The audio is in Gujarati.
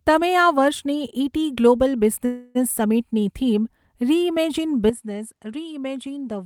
તમે આ વર્ષની ઈટી ગ્લોબલ બિઝનેસ સમિટની theme reimagine business, reimagine the world